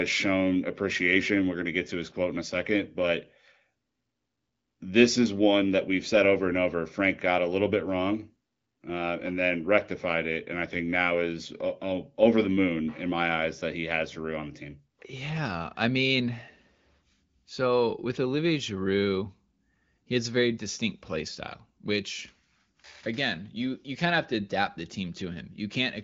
shown appreciation. We're going to get to his quote in a second, but this is one that we've said over and over. Frank got a little bit wrong, uh, and then rectified it, and I think now is o- uh, o- uh, over the moon in my eyes that he has Giroud on the team. Yeah, I mean, so with Olivier Giroud he has a very distinct play style, which again, you you kind of have to adapt the team to him. You can't